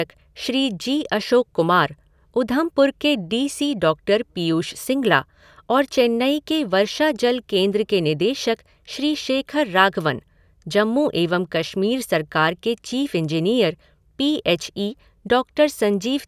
Shri G Ashok Kumar, Udhampur के D C doctor Piyush Singla और चेन्नई के वर्षाजल केंद्र के निदेशक श्री शेखर राघवन, जम्मू एवं कश्मीर सरकार के chief engineer P H E doctor Sanjeev